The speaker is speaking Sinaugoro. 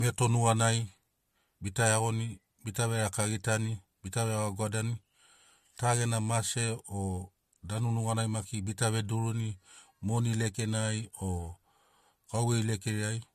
meto nuganai bita iagoni bita veraka gitani bita vevagaguadani ta gena mase o danu nuganai maki bita veduruni moni lekenai o gauvei lekeriai